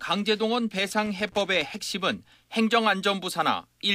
강제동원 배상 해법의 핵심은 행정안전부 사나